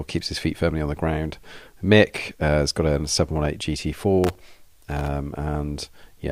keeps his feet firmly on the ground. Mick uh, has got a 718 GT4, um, and yeah,